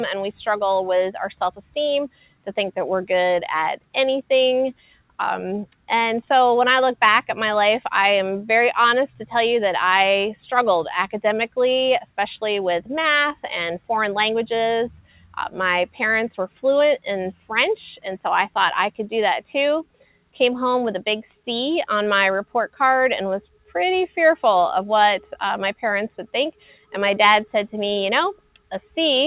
and we struggle with our self esteem to think that we're good at anything. Um, and so when I look back at my life, I am very honest to tell you that I struggled academically, especially with math and foreign languages. Uh, my parents were fluent in French, and so I thought I could do that too. Came home with a big C on my report card and was pretty fearful of what uh, my parents would think. And my dad said to me, You know, a C